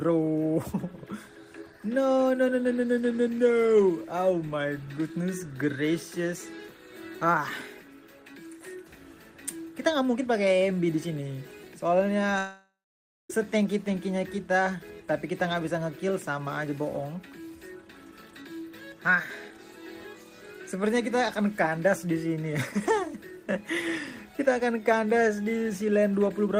bro no no no no no no no no no oh my goodness gracious ah kita nggak mungkin pakai MB di sini soalnya setengki tengkinya kita tapi kita nggak bisa ngekill sama aja bohong hah Sepertinya kita akan kandas di sini. kita akan kandas di silen 20